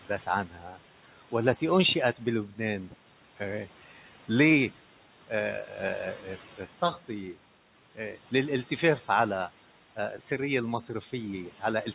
عنها والتي انشئت بلبنان آه، للتغطيه آه، آه، للالتفاف على السريه المصرفيه على